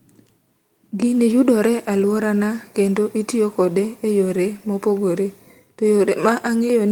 Gini yudore e alworana kendo itiyo kode e yore mopogore. To yore ma angéyo